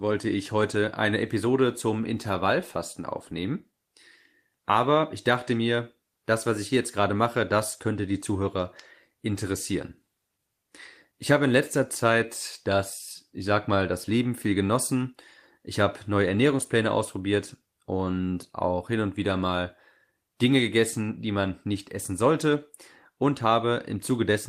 wollte ich heute eine Episode zum Intervallfasten aufnehmen, aber ich dachte mir, das, was ich hier jetzt gerade mache, das könnte die Zuhörer interessieren. Ich habe in letzter Zeit das, ich sag mal, das Leben viel genossen. Ich habe neue Ernährungspläne ausprobiert und auch hin und wieder mal Dinge gegessen, die man nicht essen sollte und habe im Zuge dessen